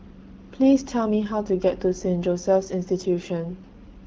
Please Tell Me How to get to Saint Joseph's Institution